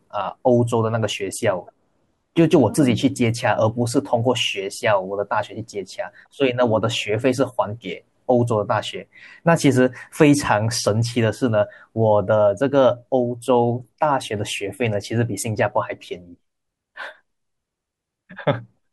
呃欧洲的那个学校就就我自己去接洽，而不是通过学校我的大学去接洽。所以呢，我的学费是还给欧洲的大学。那其实非常神奇的是呢，我的这个欧洲大学的学费呢，其实比新加坡还便宜。